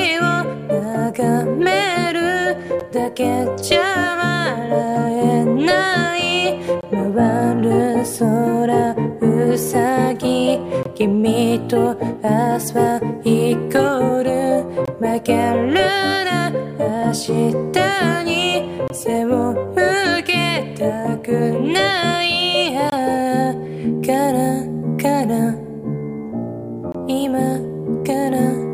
を眺めるだけじゃ笑えない回る空うさぎ君と明日はイコール負けるな明日に背を向けたくないからから今から